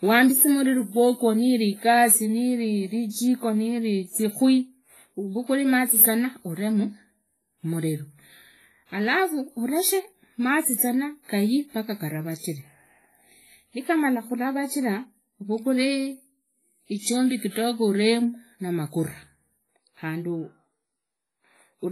huambize muriro gwogwo niri igasi. vijiko niri zikwi. uvugure mazi zana uree mumuriro. alafu uree mazi zana gayii paka garavajire nigamala khuravajira. uvugure jumbi kidogo uremu namaguru. khandi